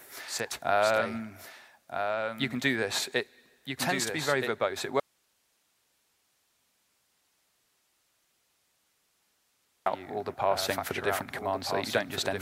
sit, stay. Um, you can do this. It tends to be very verbose. It works out all the parsing for the different commands so that you don't just end